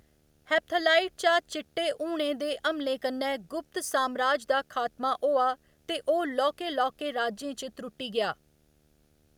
Hephthalite जां चिट्टे हूणें दे हमलें कन्नै गुप्त सामराज दा खातमा होआ ते ओह्‌‌ लौह्‌‌‌के लौह्‌‌‌के राज्यें च त्रुट्टी गेआ।